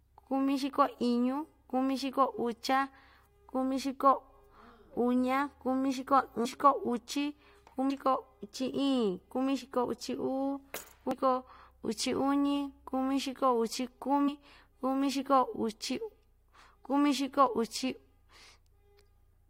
kumixiko iñu, kumixiko ucha, kumixiko uña, kumixiko kumixiko uchi, kumixiko uchi iin, kumixiko uchi uu, kumixiko uchi uñi, kumixiko uchi kumi, kumixiko uchi, kumixiko uchi